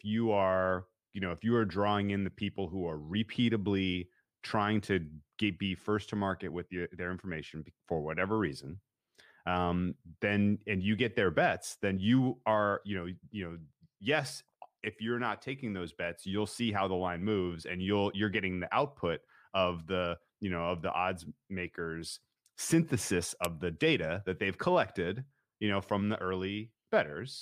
you are you know if you are drawing in the people who are repeatably trying to get, be first to market with the, their information for whatever reason um, then and you get their bets, then you are, you know, you know, yes, if you're not taking those bets, you'll see how the line moves and you'll you're getting the output of the, you know, of the odds makers synthesis of the data that they've collected, you know, from the early bettors.